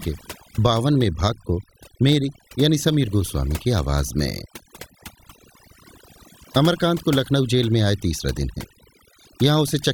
के बावनवें भाग को मेरी यानी समीर गोस्वामी की आवाज में अमरकांत को लखनऊ जेल में आए तीसरा दिन है यहां उसे